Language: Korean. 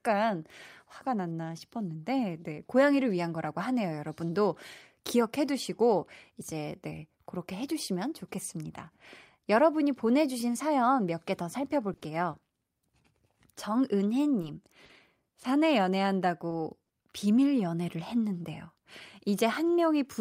약간 화가 났나 싶었는데 네 고양이를 위한 거라고 하네요 여러분도 기억해 두시고 이제 네 그렇게 해주시면 좋겠습니다 여러분이 보내주신 사연 몇 개 더 살펴볼게요 정은혜님 사내 연애한다고 비밀 연애를 했는데요 이제 한 명이